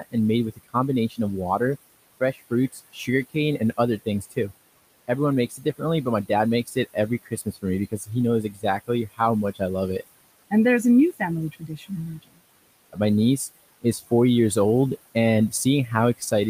and made with a combination of water, fresh fruits, sugarcane, and other things too. Everyone makes it differently, but my dad makes it every Christmas for me because he knows exactly how much I love it. And there's a new family tradition emerging. My niece is four years old, and seeing how excited